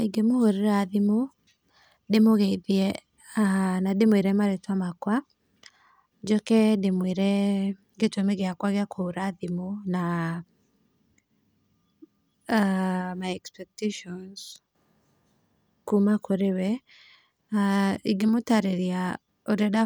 Ingĩmũhũrĩra thimũ ndĩmũgeithie na ndĩmwĩre marĩtwa makwa, njoke ndĩmwĩre gĩtũmi gĩakwa gĩa kũhũra thimũ na my expectations kuma kũrĩ we. Ingĩmũtarĩria ũrĩa